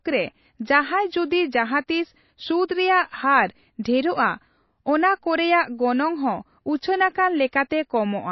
ᱛᱷᱚᱠᱨᱮ ᱡᱟᱦᱟᱸᱭ ᱡᱩᱫᱤ ᱡᱟᱦᱟᱸᱛᱤᱥ ᱥᱩᱫᱽ ᱨᱮᱭᱟᱜ ᱦᱟᱨ ᱰᱷᱮᱨᱚᱜᱼᱟ ᱚᱱᱟᱠᱚᱨᱮᱭᱟᱜ ᱜᱚᱱᱚᱝ ᱦᱚ ᱩᱪᱷᱟᱱᱟᱠᱟᱱ ᱞᱮᱠᱟᱛᱮ ᱠᱚᱢᱚᱜᱼᱟ